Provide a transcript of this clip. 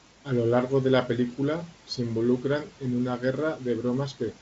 A lo largo de la película, se involucran en una guerra de bromas